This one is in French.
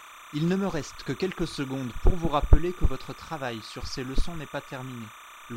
Il ne me reste que quelques secondes pour vous rappeler que votre travail sur ces leçons n’est pas terminé,